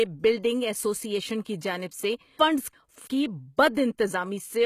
building association کی جانب سے فنڈز کی بدانتظامی سے